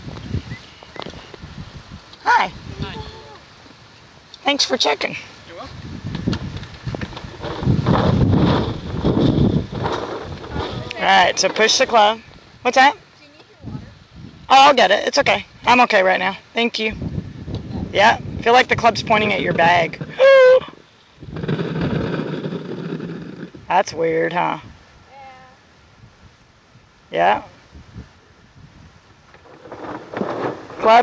Hi. Hi. Thanks for checking. You're welcome. Alright, so push the club. What's that? Oh, I'll get it. It's okay. I'm okay right now. Thank you. Yeah, feel like the club's pointing at your bag. That's weird, huh? Yeah. Club